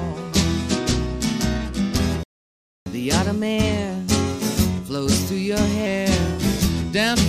The autumn air flows through your hair, down